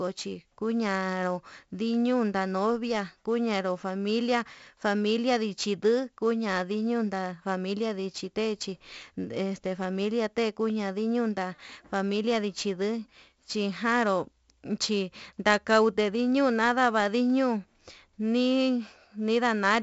chi kuñanro, lindu la novia kuñenro familia familia ndichi luu kaña ndiñon nda'a familia ndichi techí, este familia dekundan de ñunda familia chinduu chijaru hidakuche ndiñuna ndava niñun ndii ndinadari